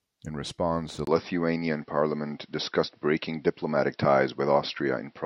In response, the Lithuanian parliament discussed breaking diplomatic ties with Austria in